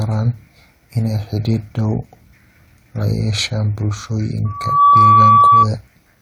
inay xidhiidh dhow la yeeshaan bulshooyinka deegaankooda.